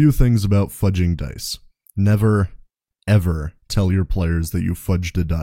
things about fudging dice. Never, ever tell your players that you fudged a die